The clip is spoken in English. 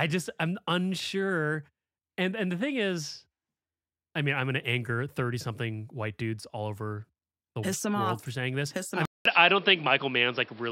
I just I'm unsure. And and the thing is, I mean, I'm going to anger 30 something white dudes all over the Piss them world off. for saying this. Piss them I mean, off. I, I don't think Michael Mann's like really